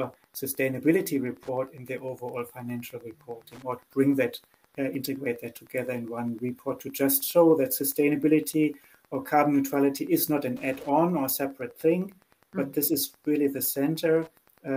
sustainability report in the overall financial reporting, or bring that, uh, integrate that together in one report to just show that sustainability or carbon neutrality is not an add-on or separate thing, mm -hmm. but this is really the center